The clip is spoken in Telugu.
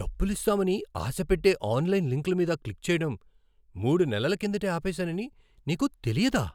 డబ్బులిస్తామని ఆశపెట్టే ఆన్లైన్ లింక్ల మీద క్లిక్ చేయడం మూడు నెలల కిందటే ఆపేసానని నీకు తెలియదా?